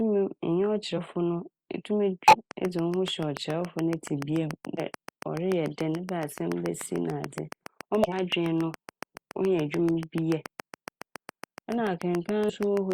hu- enye ɔkyerɛwfo no itum dze wo ho hyɛ ɔkyerɛwfo ne tsebea m' ɔreyɛ dɛn ebɛ asɛm besi na adze. Ɔma w'adwen no onya edwuma bi yɛ. Na akenkan so wɔ hɔ